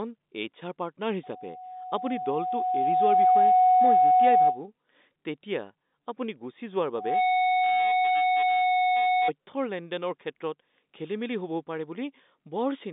HR partner হিচাপে, আপুনি দলটো এৰি যোৱাৰ বিষয়ে মই যেতিয়াই ভাবো তেতিয়া আপুনি গুচি যোৱাৰ বাবে কামৰ অভিজ্ঞতা আৰু তথ্যৰ লেনদেনৰ ক্ষেত্ৰত খেলিমেলি হ’বও পাৰে বুলি বৰ